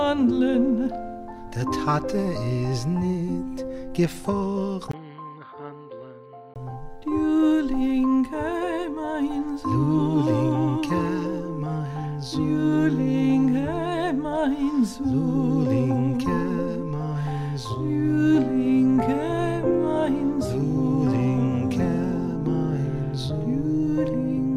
Mandlen. der Tate ist nicht gefahren handeln.